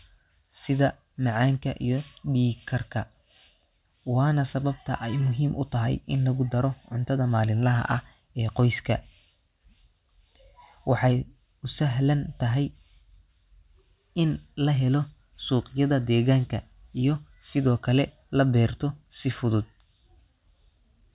sida macaanka iyo dhiigkarka. Waana sababta ay muhiim u tahay in lagu daro cuntada maalinlaha ah ee qoyskaga. Waxay u sahlan tahay in la helo suuqyada deegaanka iyo sidoo kale la beerto si fudud.